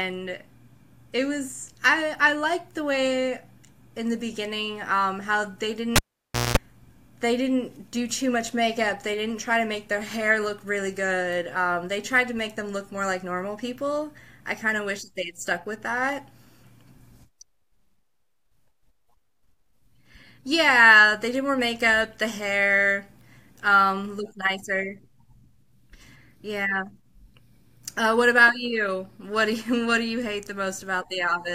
and it was I I liked the way in the beginning um, how they didn't they didn't do too much makeup. They didn't try to make their hair look really good. Um, they tried to make them look more like normal people. I kind of wish that they had stuck with that. Yeah, they did more makeup, the hair, um, looked nicer. Yeah. Uh, what about you? What do you what do you hate the most about The Office?